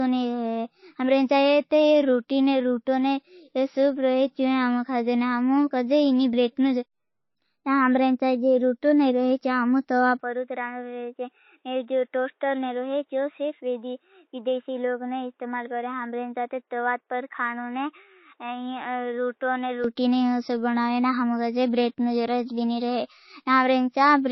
ने विदेशी लोग होसा करें के रूटी ने नी रांदेचे। ब्रेट उठले ने नी रांदेचे। दोसित के बोले भीने ने अपना उठलेन गाए जाये ने। देशी लोग होसा करें। के रूटी ने नी रांदेचे ब्रेट उठले ने नी रहे। नहीं हमरें चान